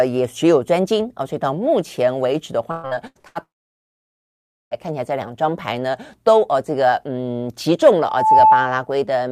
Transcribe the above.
也学有专精，哦，所以到目前为止的话呢，他看起来这两张牌呢都呃这个嗯，击中了啊，这个巴拉圭的